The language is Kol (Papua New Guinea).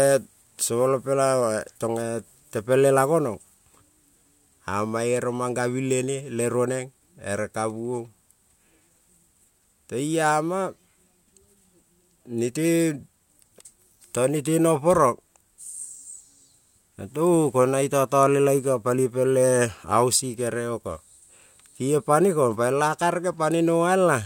sopela le tepel lela gonon amon mang gabin lene le ruonen ere kabuon te i ama ko nete no poron oko na to tong lela iko ko paloi pel ausik me e oko, nekon pa el a karege a tone pane ka noalea.